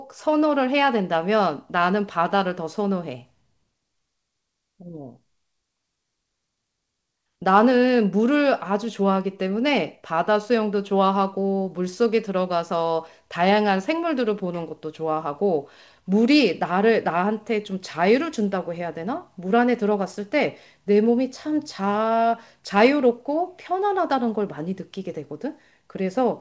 선호를 해야 된다면 나는 바다를 더 선호해. 어. 나는 물을 아주 좋아하기 때문에 바다 수영도 좋아하고 물속에 들어가서 다양한 생물들을 보는 것도 좋아하고 물이 나를 나한테 좀 자유를 준다고 해야 되나? 물 안에 들어갔을 때 내 몸이 참 자, 자유롭고 편안하다는 걸 많이 느끼게 되거든. 그래서